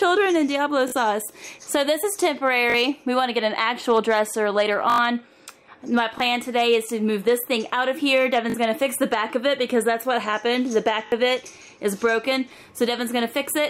children and Diablo sauce? So this is temporary. We want to get an actual dresser later on. My plan today is to move this thing out of here. Devin's going to fix the back of it because that's what happened. The back of it is broken. So Devin's going to fix it